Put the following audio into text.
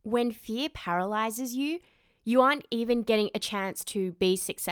when fear paralyzes you, you aren't even getting a chance to be